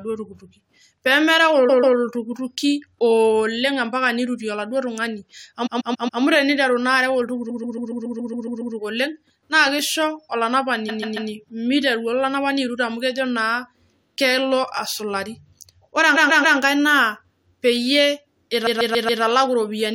iltukituki pemeerau iltukituki oleng impaka neirutie eladuo tungani, amu teneitaru naa areu iltuktuk oleng naa keisho olonapani meiteru olanapani airit amu kejo naa kelo asulari, ore enkae naa peyie eitalak iropiyiani